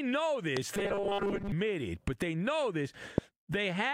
know this. They don't want to admit it, but they know this. They have